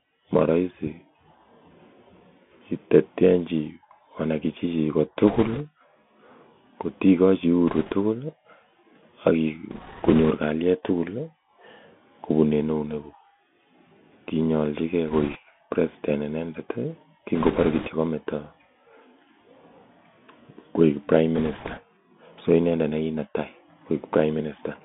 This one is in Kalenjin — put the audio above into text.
kandoindet kotikochi uhuru tugul ih konyor kaliet tugul akibun eunek kug . Kinyolchige president inendet ih koek prime minister en emet